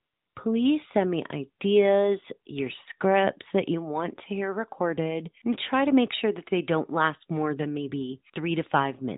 Please send me ideas, your scripts that you want to hear recorded, and try to make sure that they don't last more than maybe three to five